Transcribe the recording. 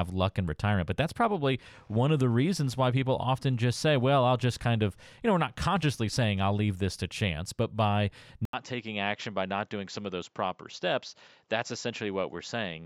luck in retirement. But that's probably one of the reasons why people often just say, well, I'll just kind of, you know, we're not consciously saying I'll leave this to chance, but by not taking action, by not doing some of those proper steps, that's essentially what we're saying